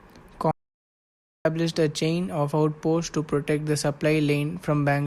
established a chain of outposts to protect the supply line from Bangalore.